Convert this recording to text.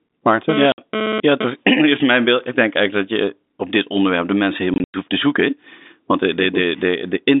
Maarten? Ja ja, toch is mijn beeld. Ik denk eigenlijk dat je op dit onderwerp de mensen helemaal niet hoeft te zoeken. Want de, de, de, de,